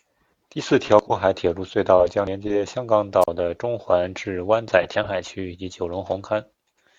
第四条过海铁路隧道将连接香港岛的中环至湾仔填海区及九龙红磡。